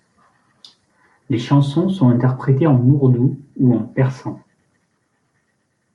Les chansons sont interprétées en ourdou ou en persan.